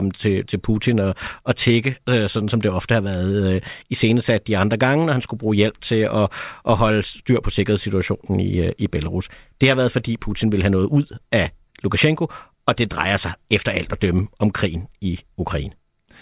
til, til Putin og, og tække, sådan som det ofte har været i senesat de andre gange, når han skulle bruge hjælp til at, at holde styr på sikkerhedssituationen i, i Belarus. Det har været, fordi Putin vil have noget ud af Lukashenko, og det drejer sig efter alt at dømme om krigen i Ukraine.